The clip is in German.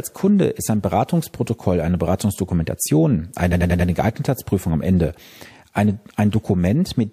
als Kunde ist ein Beratungsprotokoll, eine Beratungsdokumentation, eine Geeignetheitsprüfung am Ende eine, ein Dokument, mit